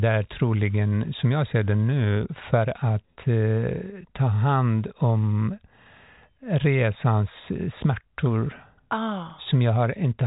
där troligen, som jag ser det nu, för att eh, ta hand om resans smärtor ah. som jag har, inte